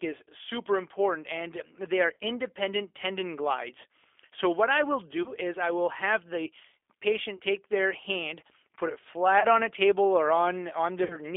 is super important, and they are independent tendon glides. So, what I will do is I will have the patient take their hand, put it flat on a table or on, on their